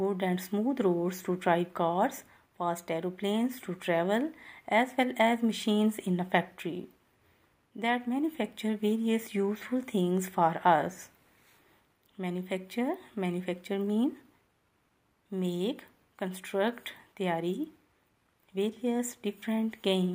good and smooth roads to drive cars, fast aeroplanes to travel, as well as machines in a factory that manufacture various useful things for us manufacture manufacture mean make construct theory various different game